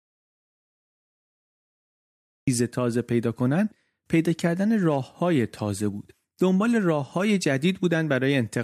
چیز تازه پیدا کنن پیدا کردن راه های تازه بود دنبال راه های جدید بودن برای